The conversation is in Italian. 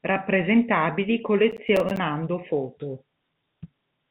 rappresentabili collezionando foto.